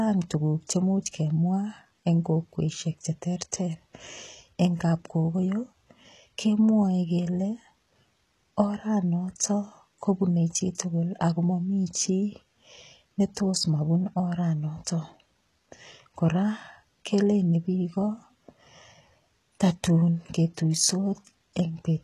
tukuk che much kemwa eng kokwesiek che terter, eng kapkokoyo kemwae kele, oranoto kobune chi tugul ako mami chi ne tos mabun oranoto. Kora keleini piko, tatun ketuisot eng